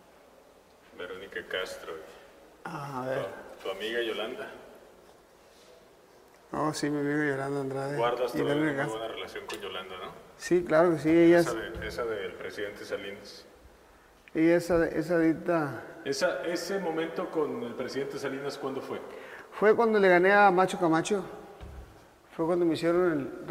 Verónica Castro. Ah, a ver. Tu, amiga Yolanda. Oh, sí, mi amiga Yolanda Andrade. Guardas todavía una buena relación con Yolanda, ¿no? Sí, claro que sí, ella... esa del presidente Salinas. ¿Y esa, esa ese momento con el presidente Salinas, ¿cuándo fue? Fue cuando le gané a Macho Camacho. Fue cuando me hicieron el